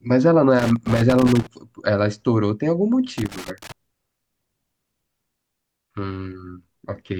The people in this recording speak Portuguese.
Mas ela não é, a- mas ela não, ela estourou, tem algum motivo, né? Hum, ok.